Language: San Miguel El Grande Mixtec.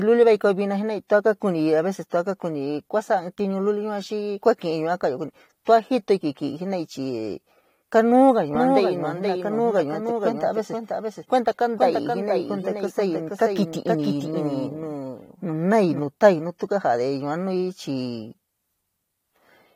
luli vaikoyo vina jenaii tua ka kuniíí a veces tua ka kuniii kua sa’a in tiñu luli yua xii, kua kiii yua ka’ayo kuni tua jitoii kiki’i jenaii chii kanuga yua teii nuu jena’a kanuga yua te kuenta a veces kuenta kaa taii jenaii, kuenta kasaii ka kítí iniíí nu naii, nu taii nutu kajade yua nui chii